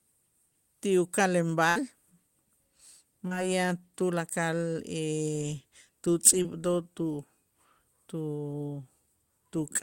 ti ukalenb'al ma' yan tulakal tutz'iib' do tu- tu-